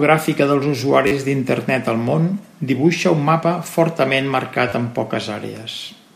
geogràfica dels usuaris d'Internet al món dibuixa un mapa fortament marcat en poques àrees.